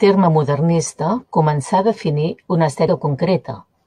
terme Modernista començà definir una estètica concreta,